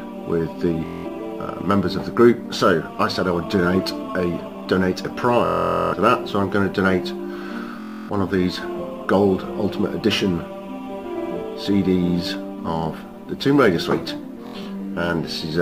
with the uh, members of the group, so I said I would donate a, donate a prize to that, so I'm going to donate one of these gold Ultimate Edition CDs of the Tomb Raider Suite, and this is